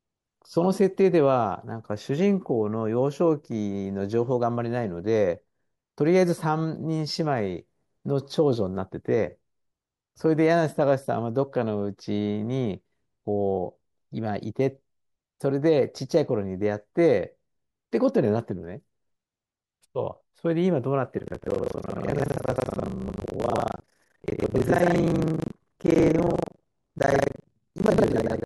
その設定では、なんか主人公の幼少期の情報があんまりないので、とりあえず三人姉妹の長女になってて、それで柳瀬隆さんはどっかのうちに、こう、今いて、それでちっちゃい頃に出会って、ってことにはなってるのね。そう。それで今どうなってるかと、その柳瀬隆さんの方は、えっと、デザイン系の大、今でいう大学